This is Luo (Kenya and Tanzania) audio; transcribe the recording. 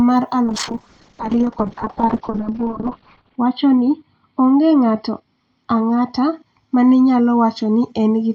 2018 Owacho ni, "Onge ng'ato ang'ata ma ne nyalo wacho ni ne en gi